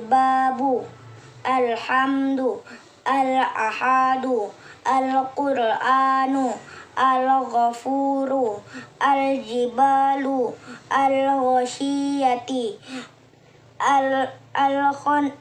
Al-babu, alhamdu, al-ahadu, al-qur'anu, al babu alhamdu al ahadu al quranu الغفور الجبال الغشية